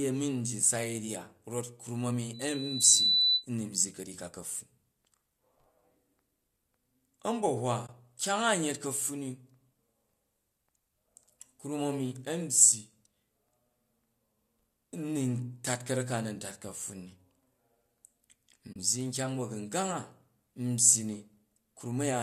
uyemi ndyyi sai ryya rot krum a̱mi a̱yim nbyyi n nun byyi ka̱ryyi ko ka̱pffun, a̱mbahwa kyang a n yet ka̱pffun ni, krum a̱mi an byyi u̱ nun tat ka̱rak ka u̱ nun tat ka̱pffun ni, nbyyi nkyong a n bagum krum ba̱gumgang a nbyyi ni krum a̱ya